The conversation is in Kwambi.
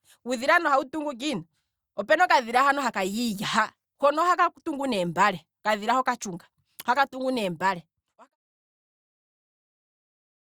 uudhila ne ohawu tu ngiini, opuna okadhilahano hakali iilya ha, hono ohaka tungu neembale, okadhila ha okatshunga, ohaka tungu neembale, ohaka tungu uunene noho kondungu